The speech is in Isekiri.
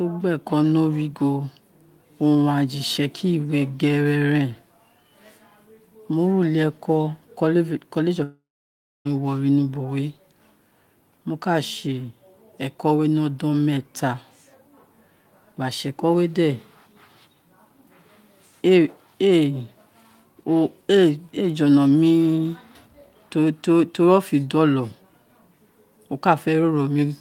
gbẹ kọ aiorigho owun aja itsekiri wé gererere mo ré uli eko college warri ni ubo wé mo ka sé ekọ no odọn méèta gba sé ekọ wé de ee jolo mi to- to- tori ofo dolo oka roro mi